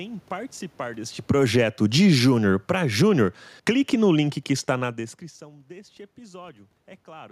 participar deste projeto de júnior para júnior, clique no link que está na descrição deste episódio. É claro,